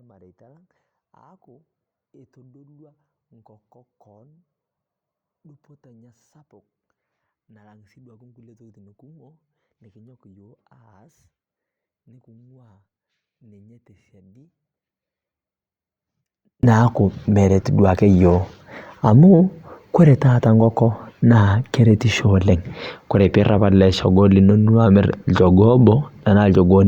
taalmareita lang' aaku eitodolwa enkoko koon dupoto enye sapuk nalang' sii duake nkulie tokiting' kumok nekinyok iyiok aas neking'waa ninye tesiadi naaku meret duake iyiok amu ore taata enkoko naa keretisho oleng'. Kore pirrap ele shogoo lino duo amirr olchogoo obo enaa ilchogooni